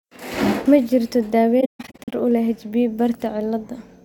Ma jirto daweyn waxtar u leh Hb Bart ciladha.